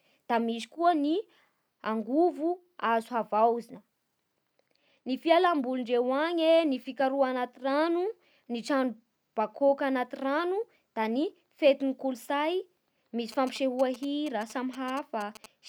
da misy koa ny angovo azo havaozina. Ny fialambolindreo agny e, ny fikaroha anaty rano, ny trano bakôka anaty rano da ny fetin'ny koli-tsay, misy fampisehoa hira samy hafa